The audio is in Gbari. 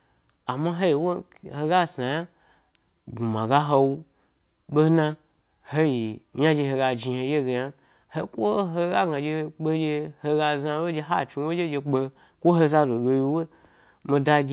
ama he yi wo, hega dna’ yna gnuma ga he wu ɓe na hegi tna nɗye hega jni he ɗye ge tnan he, ko he ga gna ɗye kpe ɗye hega zna lo ɗye ha chni wo dyen, ɗye kpe ko heza dodo yi’ wo, e mi dagi